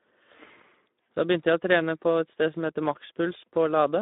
Så da begynte jeg å trene på et sted som heter Maxpuls på Lade.